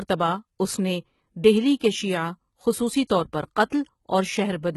مرتبہ اس نے دہلی کے شیعہ خصوصی طور پر قتل اور شہر